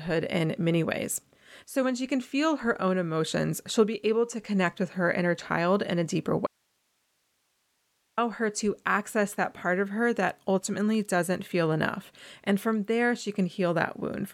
in many ways. So when she can feel her own emotions, she'll be able to connect with her inner child in a deeper way, allow her to access that part of her that ultimately doesn't feel enough. And from there, she can heal that wound.